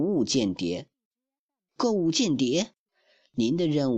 物间谍，购物间谍，您的任